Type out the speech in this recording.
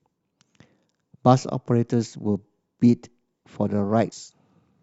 bus operators will bid for the right services